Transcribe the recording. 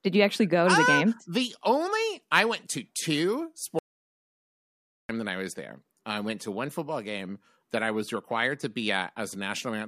Did you actually go to the uh, games? The only I went to two sporting time that I was there. I went to one football game that I was required to be at as a National Ant